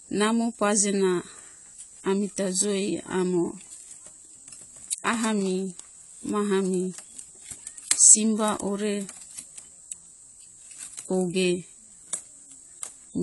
namo pajena amita joe amo aha mi maha mi simba ore kouge